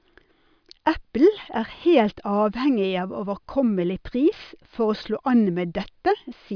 Apple er helt avhengig av overkommelig pris for å slå an med dette ,